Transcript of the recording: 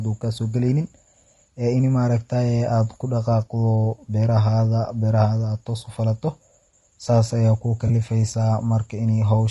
uu kaaso galeynin, in aad ku daqaaqdo beerahaaga, beerahaaga aad toos ufalato, saas ayaa kugu kalifeysa, marka howshan